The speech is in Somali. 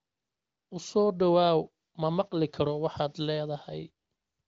U soo dhawaaw ma maqli karo waxaad leedahay